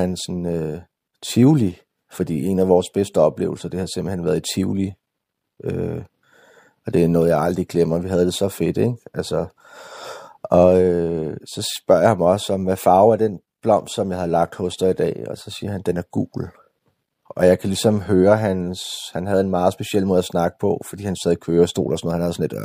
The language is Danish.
han sådan, øh, Tivoli, fordi en af vores bedste oplevelser, det har simpelthen været i Tivoli. Øh, og det er noget, jeg aldrig glemmer. Vi havde det så fedt, ikke? Altså, og øh, så spørger jeg ham også om, hvad farve er den blomst, som jeg har lagt hos dig i dag? Og så siger han, den er gul. Og jeg kan ligesom høre, hans, han havde en meget speciel måde at snakke på, fordi han sad i kørestol og sådan noget. Han havde